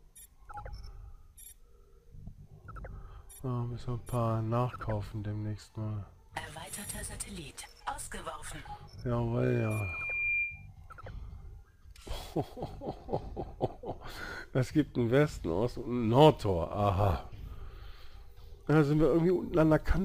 Oh, müssen wir ein paar nachkaufen demnächst mal. Erweiterter Satellit rausgeworfen. Jawohl, ja. Es gibt einen Westen, Ost und ein Nordtor. Aha. Da sind wir irgendwie unten an der Kante